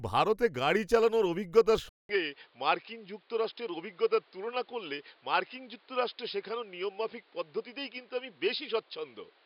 ভারতে গাড়ি চালানোর অভিজ্ঞতার সঙ্গে মার্কিন যুক্তরাষ্ট্রের অভিজ্ঞতার তুলনা করলে, মার্কিন যুক্তরাষ্ট্রে শেখানো নিয়মমাফিক পদ্ধতিতেই কিন্তু আমি বেশি স্বচ্ছন্দ।